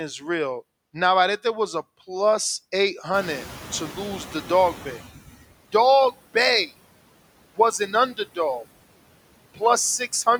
is real. Navarrete was a plus 800 to lose the Dogboe. Dog Bay was an underdog, plus 600